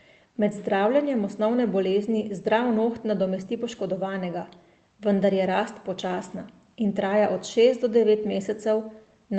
Med zdravljenjem osnovne bolezni zdrav noht nadomesti poškodovanega, vendar je rast počasna in traja od šest do devet mesecev,